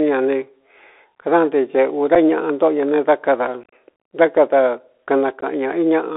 ña ne kadánte ce ūra ñaꞌa ntóꞌo ña ne dá kada dá kada kaꞌnakaꞌan ñā iñaꞌa